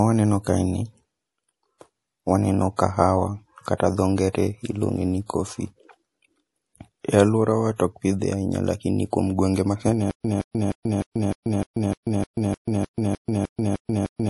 waneno kae ni, waneno kahawa kata dho ngere iluonge ni coffee. E alworawa tok pidhe ahinya lakini kuom gwenge maseneno,